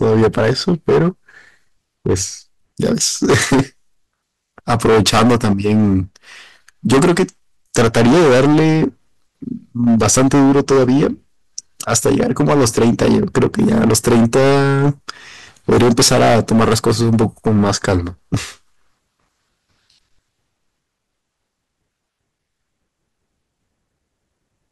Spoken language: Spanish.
todavía para eso, pero pues ya ves, aprovechando también, yo creo que trataría de darle bastante duro todavía hasta llegar como a los treinta Yo creo que ya a los 30 podría empezar a tomar las cosas un poco con más calma.